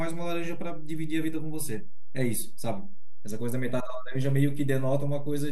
mais uma laranja para dividir a vida com você. É isso, sabe? Essa coisa da metade da laranja meio que denota uma coisa